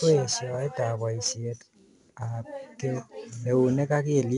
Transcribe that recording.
ko eshoet ab boishet ab keunek ak kelyek.